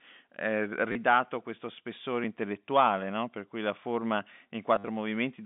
eh, ridato questo spessore intellettuale, no? per cui la forma in quattro movimenti